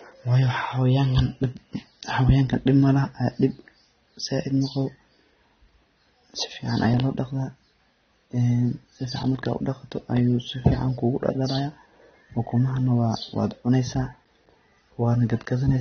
wayo xawayanga dib malahoo dib saait maqabo sufacan Aya lo daqtah, een sufican marka u daqatoh ayu sufican kugu daldayo ugumahan wa cuuneysah, Wana katgathaneysah